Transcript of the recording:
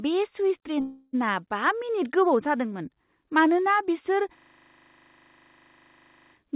बे स्विस ट्रेनआ बा मिनिट गोबाव जादोंमोन, मानोना बिसोर